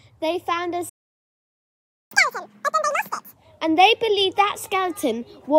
they found a skeleton, but then they lost it and they believed that skeleton